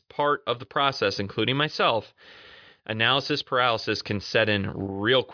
part of the process including myself analysis paralysis can set in real